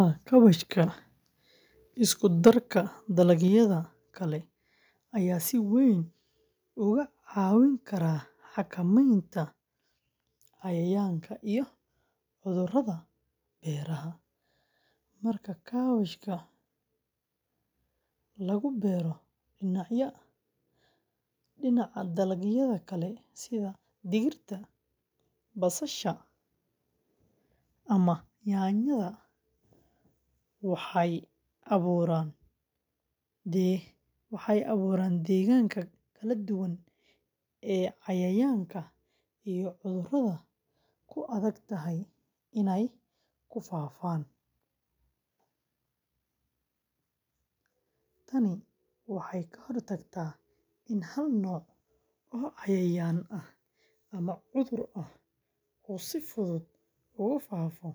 kaabashka isku-darka dalagyada kale ayaa si weyn uga caawin kara xakamaynta cayayaanka iyo cudurrada beeraha. Marka kaabashka lagu beero dhinaca dalagyada kale sida digirta, basasha, ama yaanyada, waxay abuuraan deegaanka kala duwan oo cayayaanka iyo cudurrada ku adag tahay inay ku faaftaan. Tani waxay ka hortagtaa in hal nooc oo cayayaan ah ama cudur ah uu si fudud uga faafo